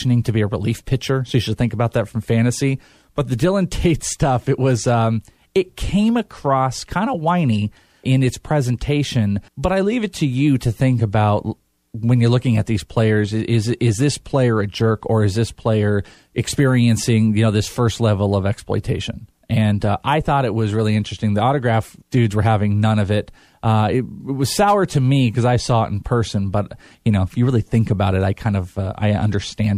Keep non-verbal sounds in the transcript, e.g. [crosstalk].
to be a relief pitcher, so you should think about that from fantasy. But the Dylan Tate [laughs] stuff, it was um, it came across kind of whiny in its presentation. But I leave it to you to think about when you're looking at these players is is this player a jerk or is this player experiencing you know this first level of exploitation and uh, I thought it was really interesting. The autograph dudes were having none of it. Uh, it, it, was sour to me because I saw it in person, but you know, if you really think about it, I kind of uh, I understand